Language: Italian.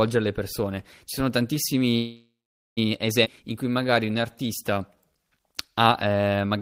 le persone. Ci sono tantissimi esempi in cui magari un artista ha, eh, magari